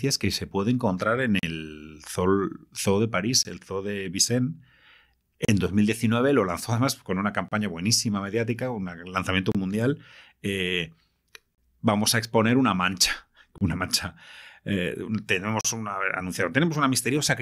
que se puede encontrar en el zoo, de París, el zoo de Vicen. En 2019 lo lanzó además con una campaña buenísima mediática, un lanzamiento mundial. Eh, vamos a exponer una mancha, una mancha. Eh, tenemos una tenemos una misteriosa